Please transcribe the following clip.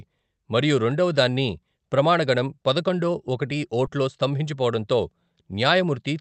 మరియు రెండవదాన్ని, ప్రమాణగణం పదకొండు ఒకటి ఓట్లో స్తంభించిపోవడంతో న్యాయమూర్తి